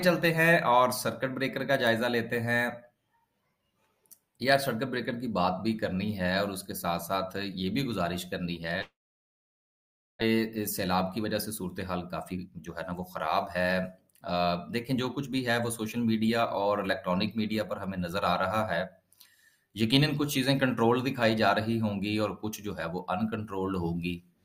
चलते हैं और सर्किट ब्रेकर का जायजा लेते हैं यार सर्किट ब्रेकर की बात भी करनी है और उसके साथ साथ ये भी गुजारिश करनी है कि सैलाब की वजह से सूरत हाल काफ़ी जो है ना वो ख़राब है देखें जो कुछ भी है वो सोशल मीडिया और इलेक्ट्रॉनिक मीडिया पर हमें नज़र आ रहा है यकीनन कुछ चीज़ें कंट्रोल दिखाई जा रही होंगी और कुछ जो है वो अनकंट्रोल्ड होगी